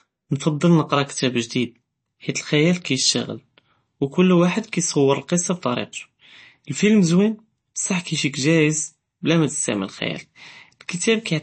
נקדמל נקרא כתאב ג'דיד, חית אלחיאל קישתג'ל, ו כל ואחד קיصور אלקיסה בבטריקטו, אלפילם זוין ולקין קיג'יק ג'איז, בלא מא תסטעמל חיאל, אלכתאב